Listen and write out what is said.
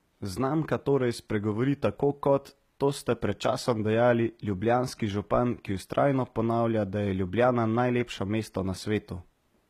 Znamka torej spregovori tako kot, to ste pred časom dejali, ljubljanski župan, ki vztrajno ponavlja, da je Ljubljana najlepše mesto na svetu?